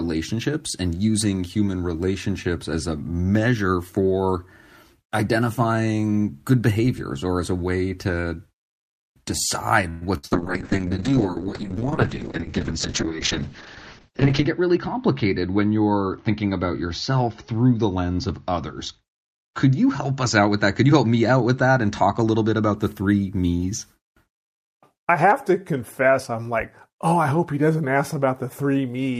relationships and using human relationships as a measure for identifying good behaviors or as a way to decide what's the right thing to do or what you want to do in a given situation. And it can get really complicated when you're thinking about yourself through the lens of others. Could you help us out with that? Could you help me out with that and talk a little bit about the three me's? I have to confess, I'm like, oh, I hope he doesn't ask about the three me's